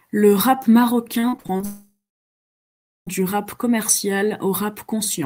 Le rap marocain prend du rap commercial au rap conscient.